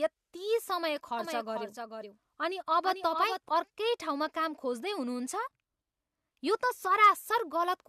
यति समय खर्च गऱ्यौँ अनि अब तपाईँ अर्कै ठाउँमा काम खोज्दै हुनुहुन्छ? यो त सरासर गलत